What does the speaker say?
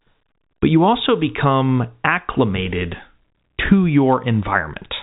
But you also become acclimated to your environment.